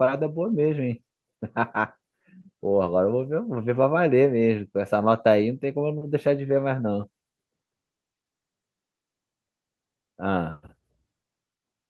parada é boa mesmo, hein? Pô, agora eu vou ver, vou ver pra valer mesmo. Com essa nota aí, não tem como eu não deixar de ver mais, não. Ah,